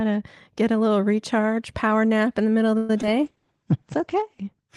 to get a little recharge power nap in the middle of the day. It's okay.